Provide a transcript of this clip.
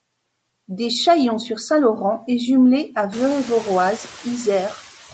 Deschaillons-sur-Saint-Laurent est jumelé avec Veurey-Voroize, Isère,